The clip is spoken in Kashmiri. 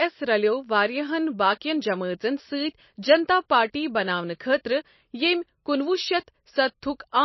اٮ۪س رَلیوو واریاہن باقِین جمٲژن سۭتۍ جنتا پارٹی بناونہٕ خٲطرٕ ییٚمۍ کُنوُہ شیتھ ستستُھک